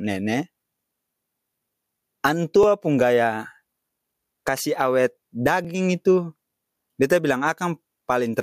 nene, antua pung gaya, kasi awet daging itu, beta bilang akang paleng